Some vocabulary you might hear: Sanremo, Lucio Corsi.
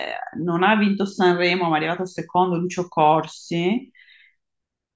non ha vinto Sanremo, ma è arrivato secondo, Lucio Corsi,